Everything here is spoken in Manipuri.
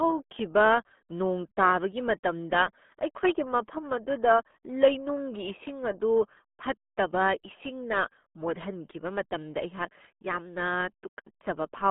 ꯍꯧꯈꯤꯕ ꯅꯣꯡ ꯇꯥꯕꯒꯤ ꯃꯇꯝꯗ ꯑꯩꯈꯣꯏꯒꯤ ꯃꯐꯝ ꯑꯗꯨꯗ ꯂꯩꯅꯨꯡꯒꯤ ꯏꯁꯤꯡ ꯑꯗꯨ ꯐꯠꯇꯕ ꯏꯁꯤꯡꯅ ꯃꯣꯠꯍꯟꯈꯤꯕ ꯃꯇꯝꯗ ꯑꯩꯍꯥꯛ ꯌꯥꯝꯅ ꯇꯨꯛꯀꯠꯆꯕ